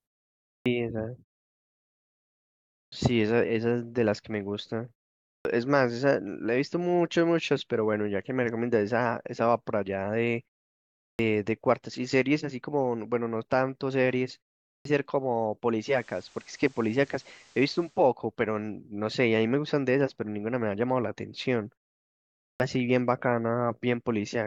Sí, esa, sí, esa, esa es de las que me gusta. es más, esa la he visto muchas, muchas, pero bueno, ya que me recomiendas esa, esa va por allá de, de cuartos y series así como, bueno, no tanto series, ser como policíacas, porque es que policíacas he visto un poco, pero n- no sé, y a mí me gustan de esas, pero ninguna me ha llamado la atención. Una así bien bacana, bien policíaca,